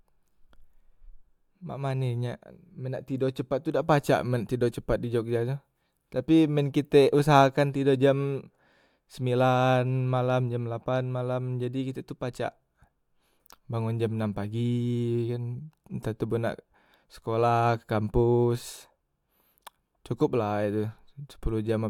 mak mane nyak men nak tido cepat tu dak pacak men tido cepat di jogja tu, tapi men kitek usahakan tido jam sembilan malam, jam lapan malam, jadi kitek tu pacak bangon jam enam pagi e kan, ntah toboh nak sekolah ke kampos, cokop la e tu sepoloh jam